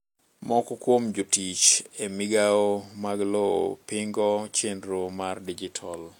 moko kuom jotich e migao mag lowo pingo chenro mar dijital